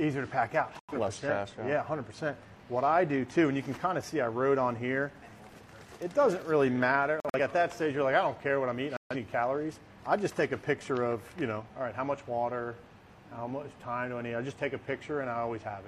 easier to pack out. Hundred percent. Yeah, hundred percent. What I do too, and you can kind of see I wrote on here. It doesn't really matter. Like at that stage, you're like, I don't care what I'm eating. need calories. I just take a picture of, you know, all right, how much water, how much time do I need? I just take a picture and I always have